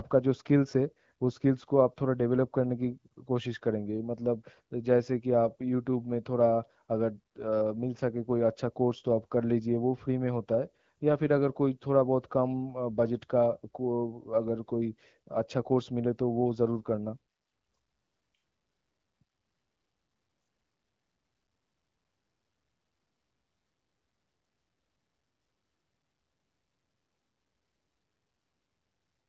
आपका जो स्किल्स है वो स्किल्स को आप थोड़ा डेवलप करने की कोशिश करेंगे मतलब जैसे कि आप यूट्यूब में थोड़ा अगर अ, मिल सके कोई अच्छा कोर्स तो आप कर लीजिए वो फ्री में होता है या फिर अगर कोई थोड़ा बहुत कम बजट का को अगर कोई अच्छा कोर्स मिले तो वो ज़रूर करना